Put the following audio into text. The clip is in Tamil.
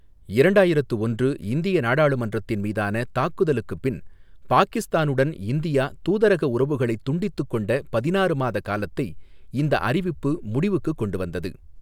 இரண்டாயிரத்து ஒன்று இந்திய நாடாளுமன்றத்தின் மீதான தாக்குதலுக்குப் பின் பாகிஸ்தானுடன் இந்தியா தூதரக உறவுகளைத் துண்டித்துக் கொண்ட பதினாறு மாத காலத்தை இந்த அறிவிப்பு முடிவுக்குக் கொண்டுவந்தது.